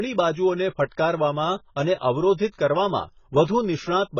બાજુઓને ફટકારવામાં અને અવરોધિત કરવામાં વધુ નિષ્ણાંત